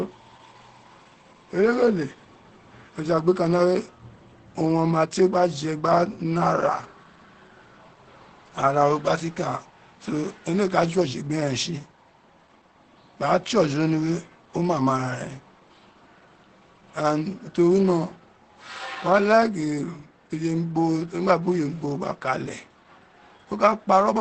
ghele ghele eja gbo kana we owun omatie ka ji gba ne ara ara ro ba si ka, so ene éé ka fe ge egbe ereu tsi gba ra to ọjọ muna o ma ma ra ren and do wino and temi gba bi iyem kporo gba kale do ka, kpa rọ